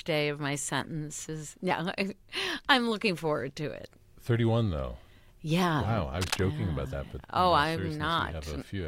day of my sentence is. Yeah, I'm looking forward to it. Thirty-one, though. Yeah. Wow, I was joking about that, but oh, I'm not. You have a few